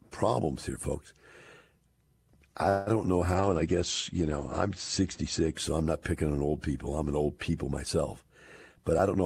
problems here, folks. I don't know how, and I guess, you know, I'm 66, so I'm not picking on old people. I'm an old people myself. But I don't know